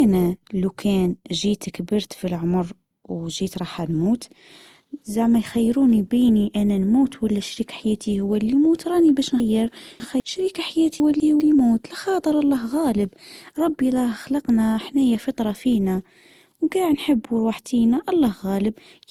أنا لو كان جيت كبرت في العمر وجيت راح نموت زعما يخيروني بيني أنا نموت ولا شريك حياتي هو الموت راني باش نخير شريت حياتي هو لي يموت الخاطر الله غالب ربي راه خلقنا حنايا فطرة فينا وكاع نحبو روحتينا الله غالب